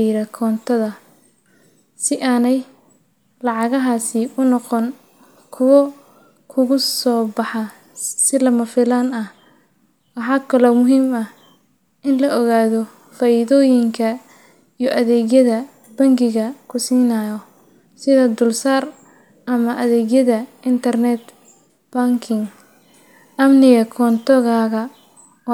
xiriira konto-ga, si aanay lacagahaasi u noqon kuwo kugu soo baxa si lama filaan ah. Waxaa kaloo muhiim ah in la ogaado faa’iidooyinka iyo adeegyada bangiga ku siinayo, sida dulsaar ama adeegyada internet banking. Amniga konto-gaaga